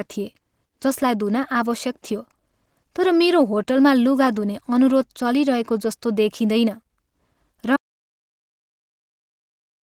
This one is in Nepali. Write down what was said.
थिए जसलाई धुन आवश्यक थियो, तर मेरो होटलमा लुगा धुने अनुरोध चलिरहेको जस्तो देखिँदैन, र